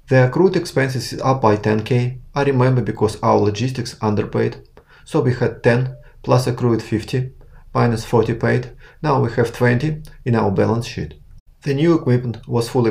The accrued expenses is up by 10k. I remember because our logistics underpaid. So we had 10 plus accrued 50 minus 40 paid. Now we have 20 in our balance sheet. The new equipment was fully